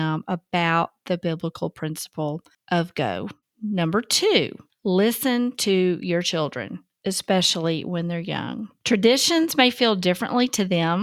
them about the biblical principle of go. Number two, listen to your children especially when they're young. Traditions may feel differently to them